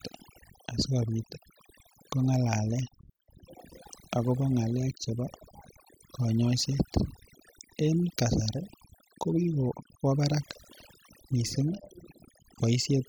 asikobit kongalalen akobo ng'alek chebo konyoiset eng kasari ko kikwo barak mising boishet